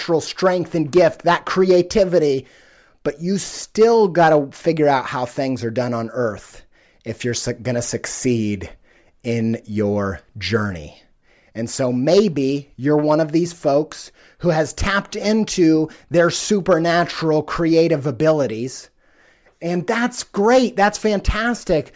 strength and gift, that creativity, but you still got to figure out how things are done on earth if you're su- going to succeed in your journey. And so maybe you're one of these folks who has tapped into their supernatural creative abilities. And that's great. That's fantastic.